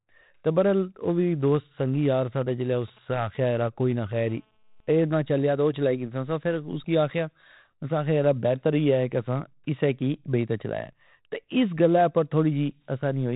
۔تہ برل او وی دوست سنگین یار سا تہ جلہ اس آکھیا اے نا چلیا تہ اسا او چلائی کنسا اسا فر اسکی آکھیا یرا بیتر اییہ آ کہ اسا اسہ کی بئی تہ چلائے ۔تہ اس گلہ اپر اسا نی ہوئی